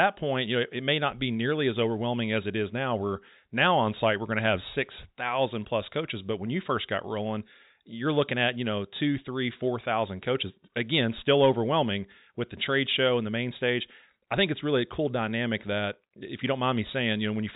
that point, you know, it may not be nearly as overwhelming as it is now. We're now on site, we're going to have 6,000 plus coaches. But when you first got rolling, you're looking at you know two three four thousand coaches again still overwhelming with the trade show and the main stage i think it's really a cool dynamic that if you don't mind me saying you know when you